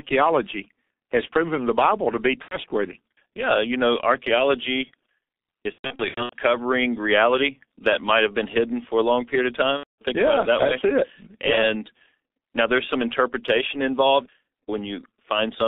archaeology has proven the Bible to be trustworthy. Yeah, you know, archaeology is simply uncovering reality that might have been hidden for a long period of time. Think yeah, about it that way. That's it. Yeah. And now there's some interpretation involved when you find